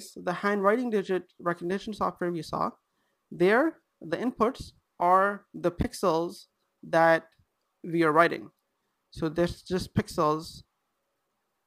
the handwriting digit recognition software we saw, there the inputs are the pixels that we are writing. So there's just pixels